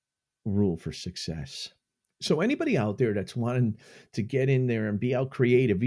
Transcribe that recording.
rule for success. So anybody out there that's wanting to get in there and be out creative,